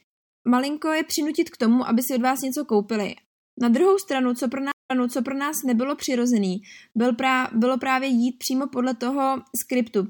malinko je přinutit k tomu, aby si od vás něco koupili. Na druhou stranu, co pro nás nebylo přirozený, byl prá- bylo právě jít přímo podle toho skriptu,